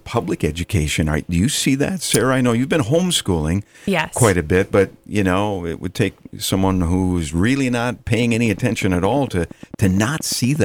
public education. Right? do you see that, Sarah? I know you've been homeschooling yes. quite a bit, but you know it would take someone who's really not paying any attention at all to to not see